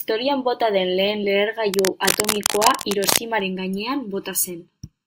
Historian bota den lehen lehergailu atomikoa Hiroshimaren gainean bota zen.